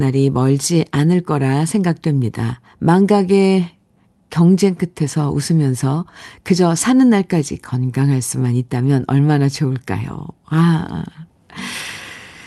날이 멀지 않을 거라 생각됩니다. 망각의 경쟁 끝에서 웃으면서 그저 사는 날까지 건강할 수만 있다면 얼마나 좋을까요? 아.